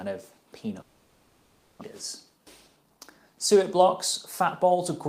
of peanut feeders. Suet blocks, fat balls are